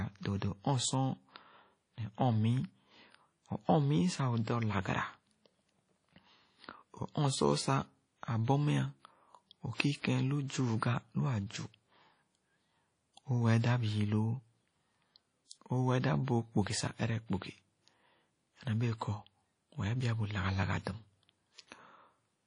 doodoo ɔn-sōn ne ɔn-mii. O-ɔn mii sah ō do lagara. O ɔn-sōn sah ā bun me-ah. O kii ken lu zuuga lu azu. O wɛɛ dap yiiloo. Ō wɛɛ dap booh kpugi sah ere kpugi nyorne bee kor wɛɛ bia-bu lagāh lagāh dum.